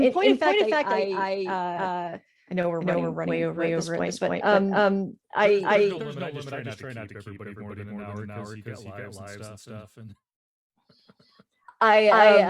in, in point of fact i i uh i know we're running way over at this point but um i there's, there's no limit i just try not to keep everybody more than an hour because you get lives and stuff and i